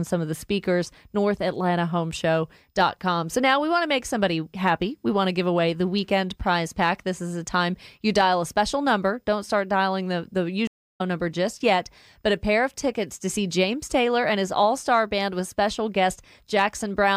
and some of the speakers, northatlantahomeshow.com. So now we want to make somebody happy. We want to give away the weekend prize pack. This is a time you dial a special number. Don't start dialing the, the usual phone number just yet, but a pair of tickets to see James Taylor and his all star band with special guest Jackson Browne